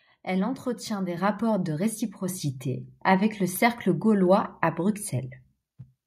Elle entretient des rapports de réciprocité avec le Cercle Gaulois à Bruxelles.